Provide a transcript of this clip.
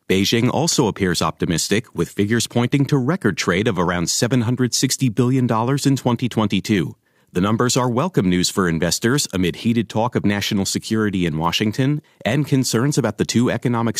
Beijing also appears optimistic, with figures pointing to record trade of around $760 billion in 2022. The numbers are welcome news for investors amid heated talk of national security in Washington and concerns about the two economic